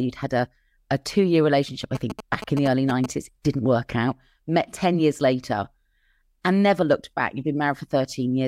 You'd had a, a two year relationship, I think, back in the early 90s, didn't work out, met 10 years later, and never looked back. You've been married for 13 years